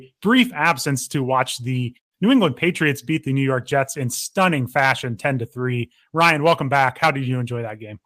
brief absence to watch the New England Patriots beat the New York Jets in stunning fashion, 10 to 3. Ryan, welcome back. How did you enjoy that game?